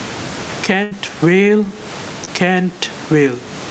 Kent Vale Kent Vale